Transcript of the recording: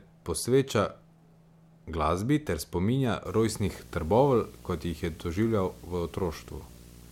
posveča glasbi ter spominja rojstnih Trbovelj, kot jih je doživljal v otroštvu.